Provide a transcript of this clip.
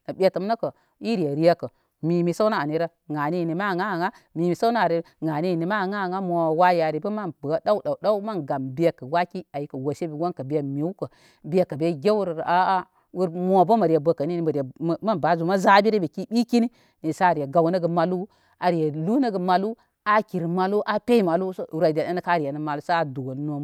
nə betəm nəkə ire rekə mi mi səwnə ari əh ninni maa a mimi səwnə arirə ən ninri maaa mo may yaribə mən bə dəw dəw mən gam bekə waki ayə wosebe wonkə be mewkə bekə ben gewrərə aa ur mobə məre bəkə ni ainni mən ba zum mə zaberebe ki ɓikini nisə are gawnəgə malu are lunəgə malu a kir malu a pey malu sə royde enə karenə mal sə adu nə